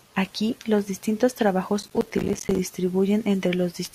Aquí los distintos trabajos útiles se distribuyen entre los